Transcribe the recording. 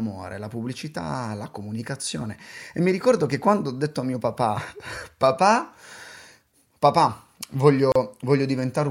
amore, la pubblicità, la comunicazione. E mi ricordo che quando ho detto a mio papà, papà, papà, voglio, voglio diventare